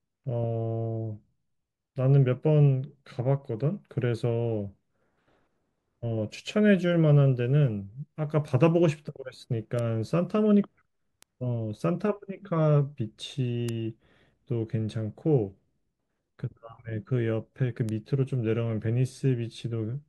어, 나는 몇 번 가봤거든. 그래서, 어, 추천해 줄 만한 데는 아까 바다 보고 싶다고 했으니까 산타모니카, 어, 산타모니카 비치도 괜찮고, 그 다음에 그 옆에 그 밑으로 좀 내려오면 베니스 비치도